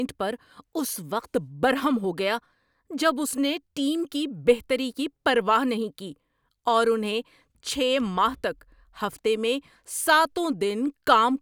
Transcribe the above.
پر اس وقت برہم ہو گیا جب اس نے ٹیم کی بہتری کی پرواہ نہیں کی اور انہیں چھ ماہ تک ہفتے میں ساتوں دن کام